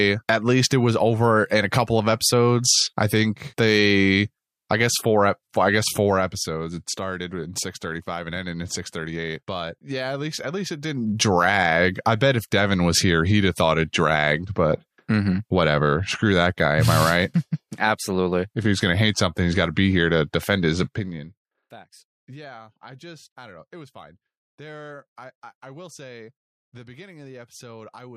at least it was over in a couple of episodes. I think they I guess four I guess four episodes. It started in 6:35 and ended in 6:38. But yeah, at least at least it didn't drag. I bet if Devin was here, he'd have thought it dragged, but mm-hmm. whatever. Screw that guy, am I right? Absolutely. If he's going to hate something, he's got to be here to defend his opinion. Facts yeah, I just I don't know. It was fine. There, I I, I will say the beginning of the episode, I was